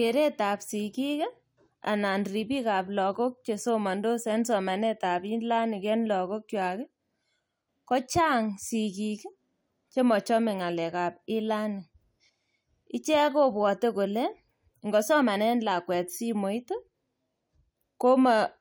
Keretab sigiik anan ripiik ab lagok che somandos en somanetab elearning en lagokywak, kochang sigiik chemochome ngakek ab elearning. Ichek kobwote kole ngosomanen lakwet simoit,